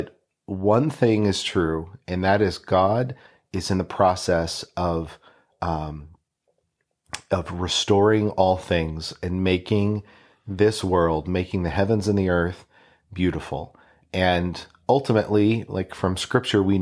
one thing is true, and that is God is in the process of, um, of restoring all things and making this world, making the heavens and the earth beautiful. And ultimately, like from scripture, we